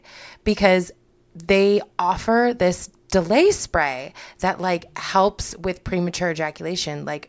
because they offer this delay spray that like helps with premature ejaculation. Like